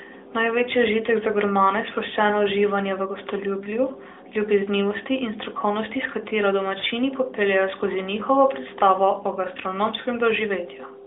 Največji užitek za gurmane je sproščeno uživanje v gostoljubju, ljubeznivosti in strokovnosti, s katero domačini popeljejo skozi njihovo predstavo o gastronomskem doživetju.